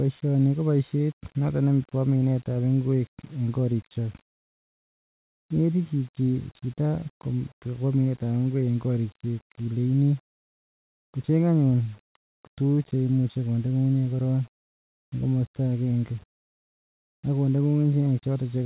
Boishoni, koboishiet noton neboo minetab ing'wek en korikyok. Ichere chichi, chito akobo minetab ing'wek en korikyok ilenyini kocheng anyun, tuguuk cheimuche kondee ngungunyek koron. En komosto avenge, ak konde ng'ung'unyek choton